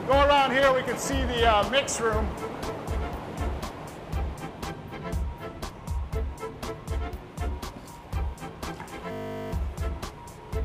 here we can see the uh, mix room.